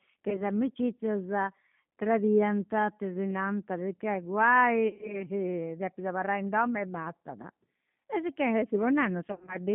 ca amicizias tradiant, tesinanta, sicchè guai, depis abarrai in domu e bastada. E sicchè, at essi po nai, non seu mai